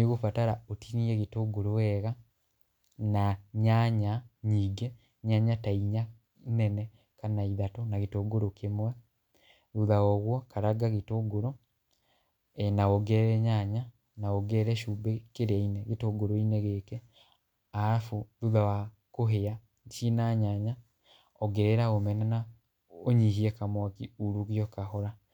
ũgũbatara ũtinie gĩtũngũrũ wega, na nyanya nyingĩ nyanya ta inya nene kana ithatũ, na gĩtũngũrũ kĩmwe, thutha wa ũgwo karanga gĩtũngũrũ, na wongerere nyanya, na wongerere cumbĩ kĩrĩa-inĩ gĩtũngũrũ-inĩ gĩkĩ , arabu thutha wa kũhĩa cina nyanya, ongerera Omena na ũnyĩhie kamwaki uruge o kahora